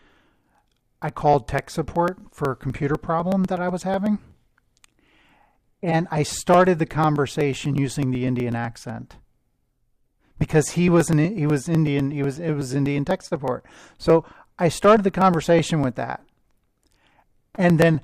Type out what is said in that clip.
I called tech support for a computer problem that I was having, and I started the conversation using the Indian accent. because he was an he was Indian he was it was Indian tech support. So I started the conversation with that, and then